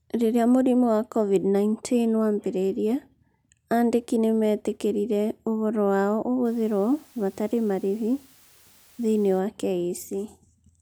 Rĩrĩa mũrimũ wa Covid-19 waambĩrĩirie, andĩki nĩ meetĩkĩririe ũhoro wao ũhũthĩrũo hatarĩ marĩhi thĩinĩ wa KEC.